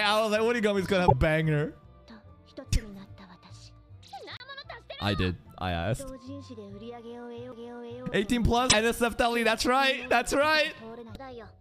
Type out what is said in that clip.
I was like, Origami's gonna banger. I did. I asked. 18 plus NSF Deli. That's right. That's right.